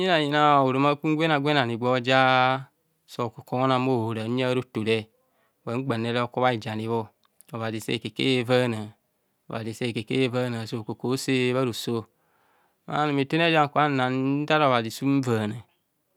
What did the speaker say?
nyiyina oruma kum, gwen gwen ani gweoju oka ku bho onang bha ohora bha huyang a rotove, kpamkpam oku bha hijani bho, obhazi se okakubho ɛvaana se akubho ose bharoso. Mma anum ithine ja kubho nnang othạạ obhazi sa unvaana,